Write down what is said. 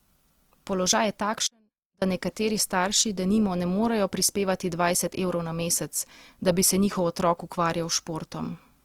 Položaj je takšen, da nekateri starši denimo ne morejo prispevati dvajset evrov na mesec, da bi se njihov otrok ukvarjal s športom.